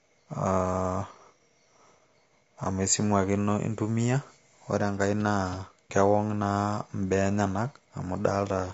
e citizen oreenkay toki naa meeta naa naaji gharama sapuk amu esimu ake ino intumia ore enkay naa kewong naa imbaa aeyenak amu idalta